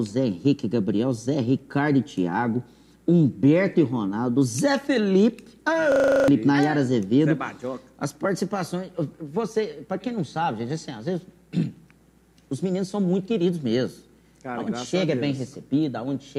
Zé Henrique Gabriel, Zé Ricardo e Thiago, Humberto e Ronaldo, Zé Felipe, ah, Zé, Zé Felipe Nayara ah, Azevedo. Zé Badioca. As participações, você, pra quem não sabe, gente, assim, às vezes os meninos são muito queridos mesmo. Cara, aonde chega é bem recebido, aonde chega